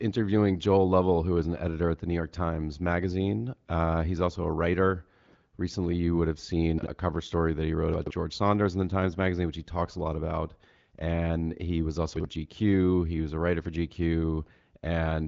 interviewing Joel Lovell, who is an editor at the New York Times Magazine. Uh, he's also a writer. Recently, you would have seen a cover story that he wrote about George Saunders in the Times Magazine, which he talks a lot about. And he was also at GQ. He was a writer for GQ and